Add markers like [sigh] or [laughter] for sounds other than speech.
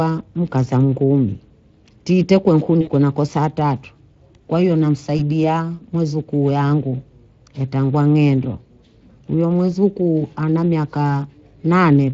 mkaza mngumi ttite kwe nkuni kunako saa tatu, kwa hiyo namsaidia mwezukuu yangu hetangwa ng'endo, huyo mwezukuu ana [hesitation] miakaaa nane